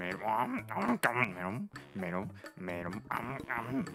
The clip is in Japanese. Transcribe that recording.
ロンメロンメロンメロンロンロンメ